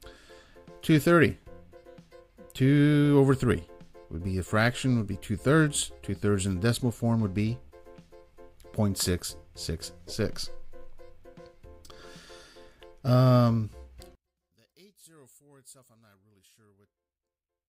230. 2 over 3 would be a fraction, would be 2 thirds. 2 thirds in the decimal form would be 0.666. Um, the 804 itself, I'm not really sure what